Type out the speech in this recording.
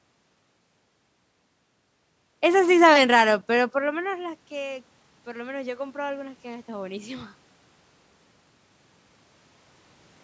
Esas sí saben raro, pero por lo menos las que, por lo menos yo he comprado algunas que han estado buenísimas.